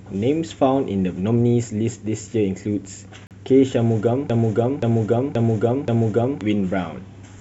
names found in the nominees' list this year includes K Shanmugam Edwin Brown